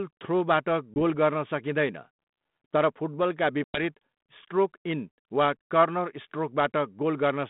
थ्रोबाट goal गर्न सकिँदैन, तर फुटबलका विपरीत, स्ट्रोक इन वा कर्नर स्ट्रोकबाट गोल गर्न